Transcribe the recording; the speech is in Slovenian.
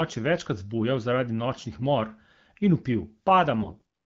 ponoči večkrat zbujal zaradi nočnih mor in vpil: "Padamo".